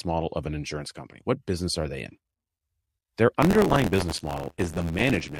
model of an insurance company? What business are they in? Their underlying business model is the management